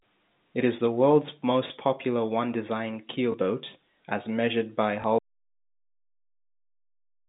It is the world's most popular One-Design keelboat as measured by hulls